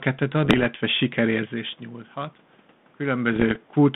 löketet ad, illetve sikerérzést nyújthat. Különböző